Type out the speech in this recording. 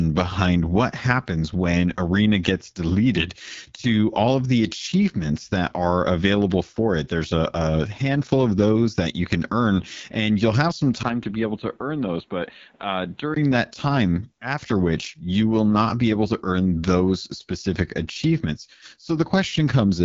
behind what happens when Arena gets deleted to all of the achievements that are available for it. There's a, a handful of those that you can earn, and you'll have some time to be able to earn those. But uh, during that time, after which you will not be able to earn those specific achievements. So the question comes